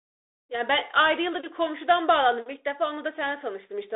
Yani ben ayda yılda bir komşudan bağlandım. İlk defa onunla da seninle tanıştım işte